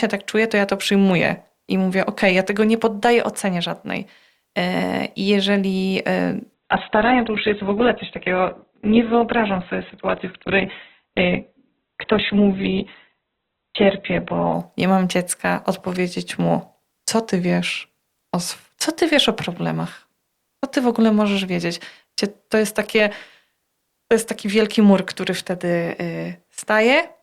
się tak czuje, to ja to przyjmuję i mówię, ok, ja tego nie poddaję ocenie żadnej. E, I jeżeli, e, a starania to już jest w ogóle coś takiego, nie wyobrażam sobie sytuacji, w której e, ktoś mówi, cierpię, bo nie mam dziecka, odpowiedzieć mu, co ty wiesz o, co ty wiesz o problemach? Co ty w ogóle możesz wiedzieć? To jest takie, to jest taki wielki mur, który wtedy staje,